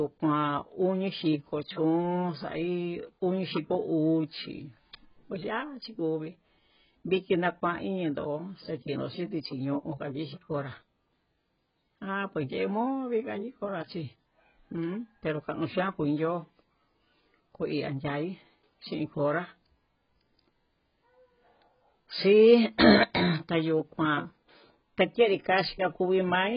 kuan onixhiko chuun xaí unixhiko uxi, uya'a chikovii vikii nakaindó xakinoxhiti chiño'o kayixhi konrá ha kuye monri kayuxhi konra chí pero kaun chian xhii ño'o koin an yavii chinkonrá, xii tayukuan takevikaxhika kuii ma'í